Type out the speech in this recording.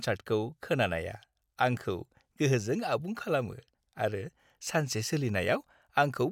कन्सार्टखौ खोनानाया आंखौ गोहोजों आबुं खालामो आरो सानसे सोलिनायाव आंखौ